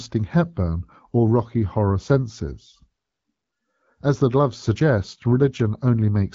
Hepburn or rocky horror senses. As the gloves suggest, religion only makes